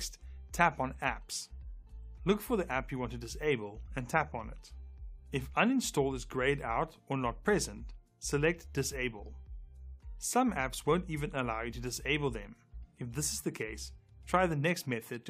tap on Apps. Look for the app you want to disable and tap on it. If uninstall is grayed out or not present, select Disable. Some apps won't even allow you to disable them, if this is the case, try the next method to